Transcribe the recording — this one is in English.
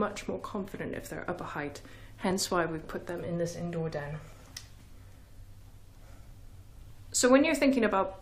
much more confident if they're up a height, hence why we put them in this indoor den. So, when you're thinking about